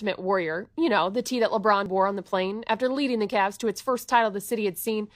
Warrior, you know, the tee that LeBron wore on the plane after leading the Cavs to its first title the city had seen